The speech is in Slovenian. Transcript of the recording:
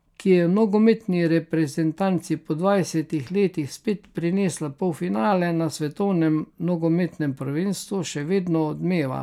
ki je nogometni reprezentanci po dvajsetih letih spet prinesla polfinale na svetovnem nogometnem prvenstvu še vedno odmeva.